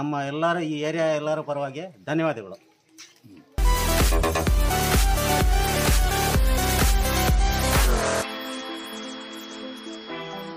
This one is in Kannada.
ನಮ್ಮ ಎಲ್ಲರೂ ಈ ಏರಿಯಾ ಎಲ್ಲರ ಪರವಾಗಿ ಧನ್ಯವಾದಗಳು